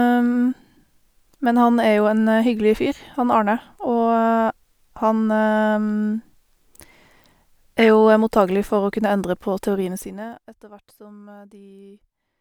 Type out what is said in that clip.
Men han er jo en hyggelig fyr, han Arne, og han er jo mottagelig for å kunne endre på teoriene sine etter hvert som de